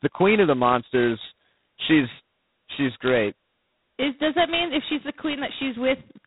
the queen of the monsters. She's she's great. Is does that mean if she's the queen that she's with